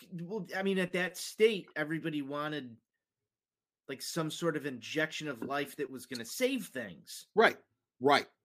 yeah. Well, I mean, at that state, everybody wanted like some sort of injection of life that was going to save things. Right. Right.